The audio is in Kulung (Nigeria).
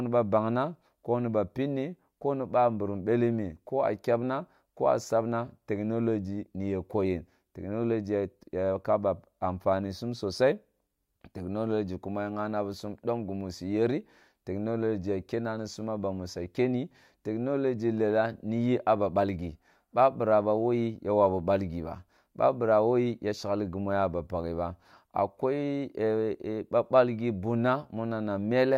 ba bangna, koni ba pinneh, koni babirim belleh meh, ko ah kepna, ko ah sapna technology ni yeh ko yen, technology kuma ya nghana ba sum domp gimi su yeri, technology yira keni na sum ah bami ya yeri kyeshi technology lelah mi yi ah ba balgi ba birak woh technology, ah wawu ba balgiba, technology lelah ba biraba woh yi, yah wawu ba balgiba ba bira ba woh yi, ya shekhi gimi ya paghe ba, ah kwoi ba balgi bunna mi nana melleh.